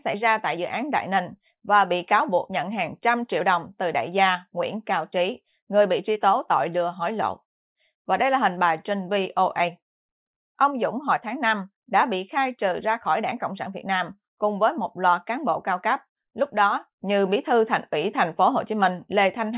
xảy ra tại dự án Đại Ninh và bị cáo buộc nhận hàng trăm triệu đồng từ đại gia Nguyễn Cao Trí, người bị truy tố tội đưa hối lộ. Và đây là hình bài trên VOA. Ông Dũng hồi tháng 5 đã bị khai trừ ra khỏi Đảng Cộng sản Việt Nam cùng với một loạt cán bộ cao cấp, lúc đó như Bí thư Thành ủy Thành phố Hồ Chí Minh Lê Thanh